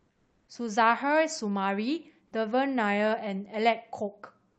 Suzairhe Sumari Devan Nair and Alec Kuok